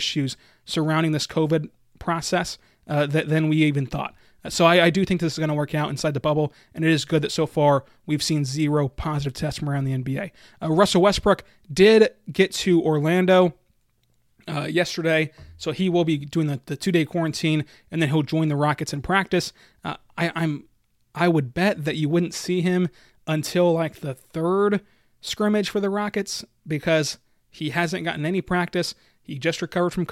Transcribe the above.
issues surrounding this COVID process uh, than we even thought. So I, I do think this is going to work out inside the bubble, and it is good that so far we've seen zero positive tests from around the NBA. Uh, Russell Westbrook did get to Orlando uh, yesterday, so he will be doing the, the two day quarantine, and then he'll join the Rockets in practice. Uh, I, I'm I would bet that you wouldn't see him until like the third scrimmage for the Rockets because he hasn't gotten any practice he just recovered from